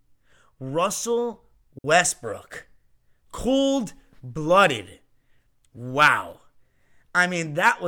Russell Westbrook, cold blooded. Wow. I mean, that